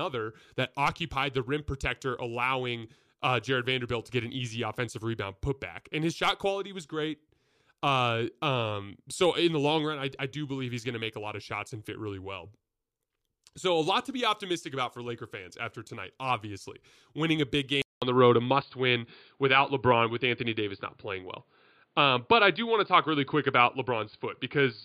another that occupied the rim protector, allowing uh, Jared Vanderbilt to get an easy offensive rebound putback. And his shot quality was great. Uh, um, so in the long run, I, I do believe he's going to make a lot of shots and fit really well. So, a lot to be optimistic about for Laker fans after tonight, obviously. Winning a big game on the road, a must win without LeBron, with Anthony Davis not playing well. Um, but I do want to talk really quick about LeBron's foot because